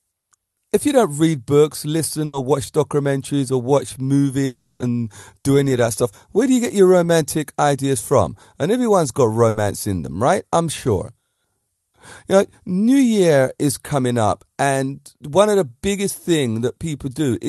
you don't read books, listen or watch documentaries or watch movies and do any of that stuff, where do you get your romantic ideas from? And everyone's got romance in them, right? I'm sure. You know, New Year is coming up, and one of the biggest thing that people do is